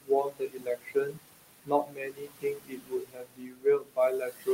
won the election not many think IT would have derailed bilateral